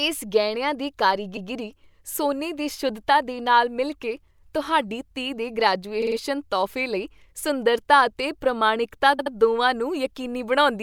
ਇਸ ਗਹਿਣਿਆਂ ਦੀ ਕਾਰੀਗਰੀ, ਸੋਨੇ ਦੀ ਸ਼ੁੱਧਤਾ ਦੇ ਨਾਲ ਮਿਲ ਕੇ, ਤੁਹਾਡੀ ਧੀ ਦੇ ਗ੍ਰੈਜੂਏਸ਼ਨ ਤੋਹਫ਼ੇ ਲਈ ਸੁੰਦਰਤਾ ਅਤੇ ਪ੍ਰਮਾਣਿਕਤਾ ਦੋਵਾਂ ਨੂੰ ਯਕੀਨੀ ਬਣਾਉਂਦੀ